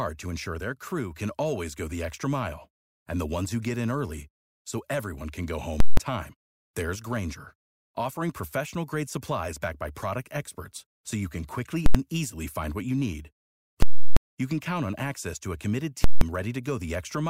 hard to ensure their crew can always go the extra mile, and the ones who get in early so everyone can go home time. There's Granger, offering professional grade supplies backed by product experts so you can quickly and easily find what you need. you can count on access to a committed team ready to go the extra